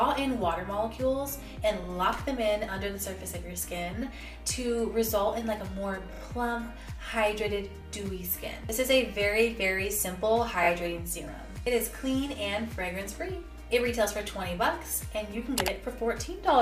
draw in water molecules and lock them in under the surface of your skin to result in like a more plump, hydrated, dewy skin. This is a very, very simple hydrating serum. It is clean and fragrance free. It retails for 20 bucks and you can get it for $14